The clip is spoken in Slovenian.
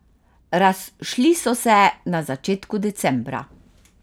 Razšli so se na začetku decembra.